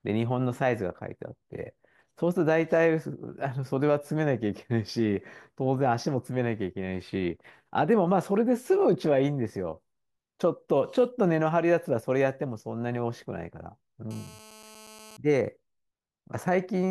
で、日本のサイズが書いてあって、そうすると大体、すあの、袖は詰めなきゃいけないし、当然足も詰めなきゃいけないし、あ、でもまあ、それで済むうちはいいんですよ。ちょっと、ちょっと根の張るやつはそれやってもそんなに惜しくないから。うん。で、まあ最近